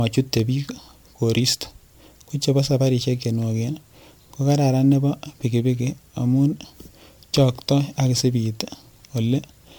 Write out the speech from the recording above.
mochute biik koristo, ko sabarishek chenwoken ko kararan nebo pikipiki amun chokto ak isiib iit